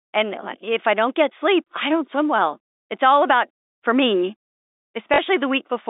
And if I don't get sleep, I don't swim well. It's all about, for me, especially the week